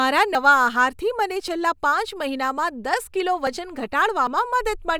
મારા નવા આહારથી મને છેલ્લા પાંચ મહિનામાં દસ કિલો વજન ઘટાડવામાં મદદ